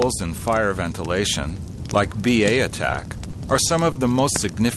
in fire ventilation, like BA attack, are some of the most significant